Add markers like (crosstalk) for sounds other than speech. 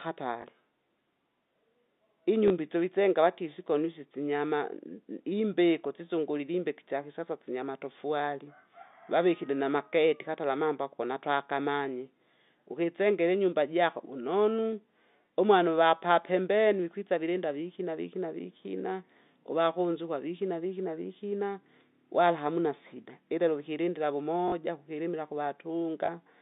vakatare, inymba isyo visenga vati isikonu isi sinyamann imbiko sisungirile imbeke isyakisasa sinyamatofwari, (noise) vavikire namakeete katala amambo ako natwakamanye. Ukisengera inyumba jako wunonu, umwana uva papembeni vikwisa vilinda vikina vikina vikina! uvakunzukwa vikina vikina avikina! wala hamuna sida, (noise) ilelo vikilindila wumoja kukilimila kuvatunga,